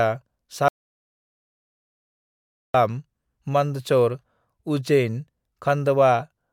Ratlam, Mandsaur, Ujjain, Khandwa,